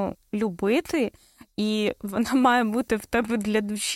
любити, і вона має бути в тебе для душі